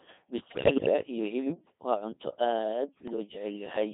Michele iyo hilib waa cunto aad loo jecel yahay